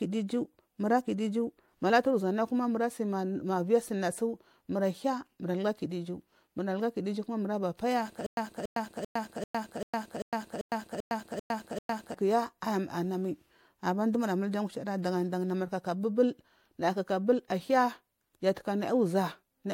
kidu iju mura kidu iju ma laturi za viya na su mura hiya mura kidu iju mura tidu iju mura paya ku ndakuya aiyi namai aban dumur mulga mushada dagadan namur kaka bul bul naya kaka ahiya ya kakanaya uza naya